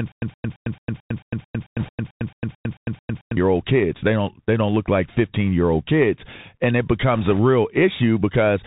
year old kids they don't they don't look like 15 year old kids and it becomes a real issue because